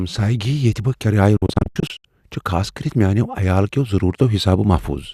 ہمسایگی ییتہِ بہٕ كِرایہ روزان چھٗس چھِ خاصكرِتھ میانیو عیال كیو ضروٗرتو حِسابہ محفوض ۔